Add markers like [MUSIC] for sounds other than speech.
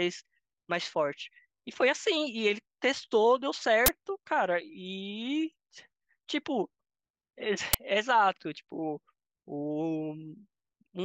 mais, mais forte. E foi assim, e ele testou, deu certo, cara, e tipo, ex- [LAUGHS] exato, tipo, o, o